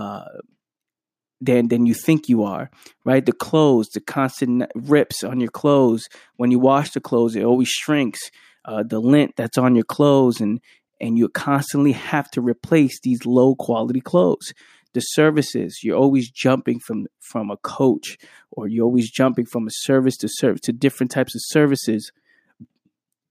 uh, than than you think you are right the clothes the constant rips on your clothes when you wash the clothes it always shrinks uh, the lint that's on your clothes and and you constantly have to replace these low quality clothes the services you're always jumping from from a coach or you're always jumping from a service to service to different types of services